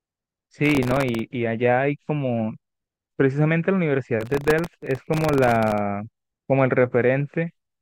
Sí, ¿no? Y, y allá hay como Precisamente la Universidad de Delft es como la, como el referente